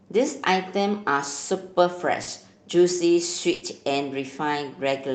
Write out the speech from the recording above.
these item are superb fresh juicy sweet and refined